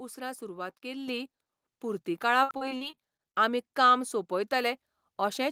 उसरां सुरवात केल्ली, पुर्तीकाळा पयलीं आमी काम सोंपयतले अशें